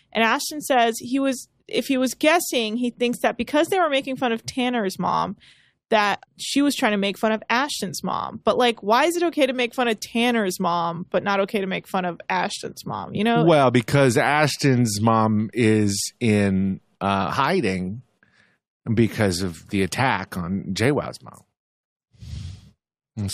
And Ashton says he was, if he was guessing, he thinks that because they were making fun of Tanner's mom, that she was trying to make fun of Ashton's mom. But like, why is it okay to make fun of Tanner's mom, but not okay to make fun of Ashton's mom? You know? Well, because Ashton's mom is in uh, hiding because of the attack on JWoww's mom. And